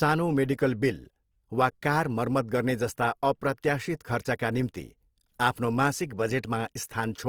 सानो medical bill वा car मर्मत गर्ने जस्ता अप्रत्याशित खर्चका निम्ति आफ्नो मासिक बजेटमा स्थान